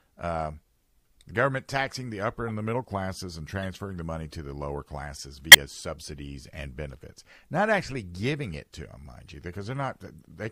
uh, the government taxing the upper and the middle classes and transferring the money to the lower classes via subsidies and benefits. Not actually giving it to them, mind you, because they're not they